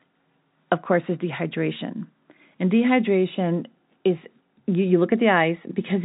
of course, is dehydration. And dehydration is you, you look at the eyes because